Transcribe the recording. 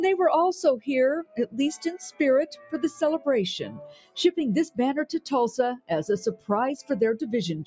they were also here, at least in spirit, for the celebration, shipping this banner to Tulsa as a surprise for their division